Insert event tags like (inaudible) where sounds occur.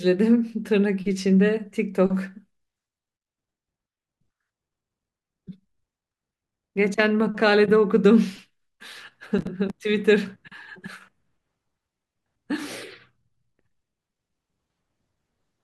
izledim. (laughs) Tırnak içinde TikTok. Geçen makalede okudum. (laughs) Twitter.